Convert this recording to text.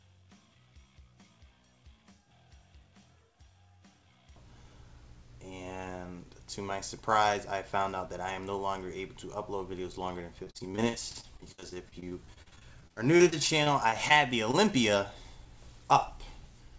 To my surprise, I found out that I am no longer able to upload videos longer than 15 minutes because if you are new to the channel, I had the Olympia up.